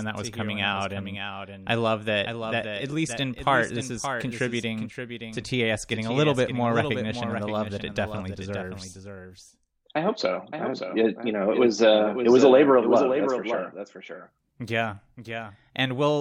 to hear when that was coming out, and I love that that at least in part this is contributing to TAS getting a little bit more recognition and the love that it definitely deserves. I hope so. I, it, you know, it was uh, it was a labor of love, that's for sure. Yeah,